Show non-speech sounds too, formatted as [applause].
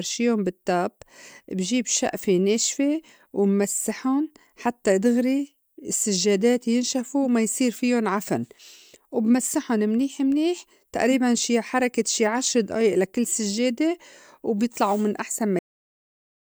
فرشيُن بالتّاب بجيب شئفة ناشفة وبمسِّحُن حتّى دغري السجّادات ينشفو ما يصير فيُن عفن [noise] وبمسّحُن منيح منيح تئريباً شي حركة شي عشر دئايئ لكل سجّادة وبيطلعو [noise] من أحسن ما